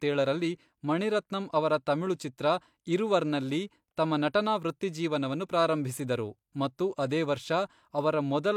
ತೊಂಬತ್ತೇಳರಲ್ಲಿ, ಮಣಿರತ್ನಂ ಅವರ ತಮಿಳು ಚಿತ್ರ ಇರುವರ್ನಲ್ಲಿ ತಮ್ಮ ನಟನಾ ವೃತ್ತಿಜೀವನವನ್ನು ಪ್ರಾರಂಭಿಸಿದರು ಮತ್ತು ಅದೇ ವರ್ಷ ಅವರ ಮೊದಲ